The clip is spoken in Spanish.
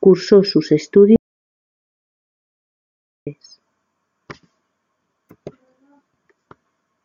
Cursó sus estudios Aires.